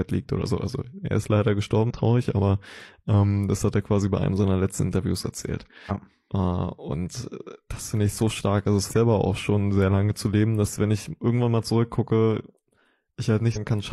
liegt oder so. Also er ist leider gestorben, traurig, aber ähm, das hat er quasi bei einem seiner letzten Interviews erzählt. Ja. Uh, und äh, das finde ich so stark. Also, das selber auch schon sehr lange zu leben, dass wenn ich irgendwann mal zurückgucke, ich halt nicht sagen kann,